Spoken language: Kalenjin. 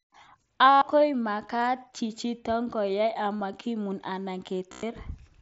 "Ako makaat chichitok kohai amakimuu anan keteer."